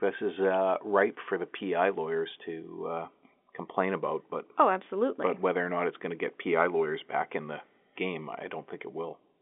this is uh, ripe for the PI lawyers to uh, complain about, but oh, absolutely. But whether or not it's going to get PI lawyers back in the game, I don't think it will.